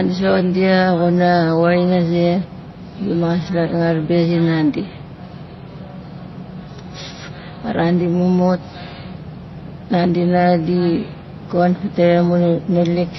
di soxot dia xuna woxin a ze di mas langar be zinandi ma ran di mumut nandi nanga di gon amu naalik